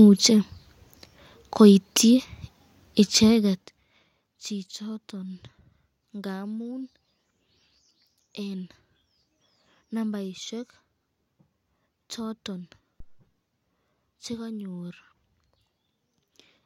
imuche koityi icheket chichoton ngamun eng nambaisyek choton chekanyor